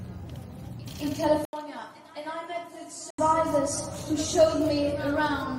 in California, and I met with survivors who showed me around